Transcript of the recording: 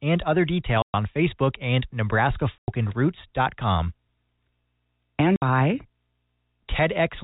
and other details on Facebook and NebraskaFolkandRoots.com. And by TEDx